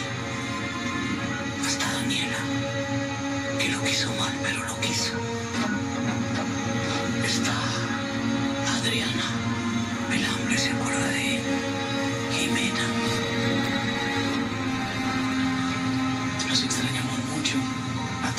Hasta Daniela, que lo quiso mal, pero lo quiso. Está Adriana. El hambre se acuerda. Nos extrañamos mucho, a